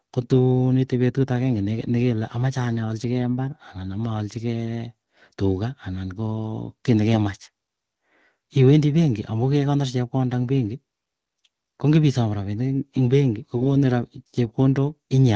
kotun ite petut agenge nekele ameche anee, alchigei imbarranan amaalchigei tuga anan koo kii nikemach. Iwendi pengi amuu kekonor chepkonda ing pengi kongipisom rapinik ing pengi kokonin chepkondok inyiale